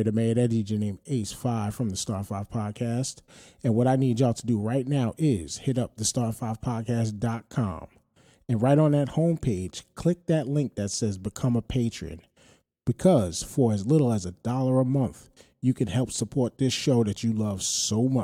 the man, that DJ named Ace5 from the Starting 5 Podcast. And what I need y'all to do right now is hit up the starting5podcast.com. And right on that homepage, click that link that says Become a Patron. Because for as little as a dollar a month, you can help support this show that you love so